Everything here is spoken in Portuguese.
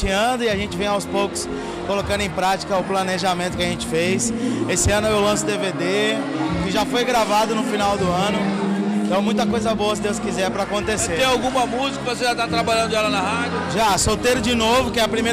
engateando e a gente vem aos poucos colocando em prática o planejamento que a gente fez. Esse ano eu lanço DVD, que já foi gravado no final do ano. Então muita coisa boa, se Deus quiser, para acontecer. Tem alguma música você já tá trabalhando ela na rádio? Já, Solteiro de Novo, que é a primeira